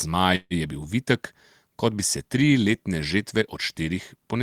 Zmaj je bil vitek, kot bi se tri letne žetve od štirih